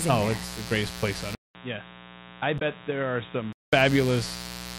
Oh, there. it's the greatest place on earth. Yes. I bet there are some fabulous